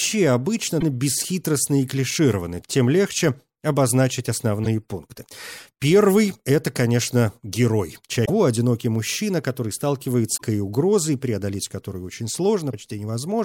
обычно бесхитростны и клишированы, тем легче обозначить основные пункты. Первый – это, конечно, герой. Чаще всего одинокий мужчина, который сталкивается некой угрозой, преодолеть которую очень сложно, почти невозможно.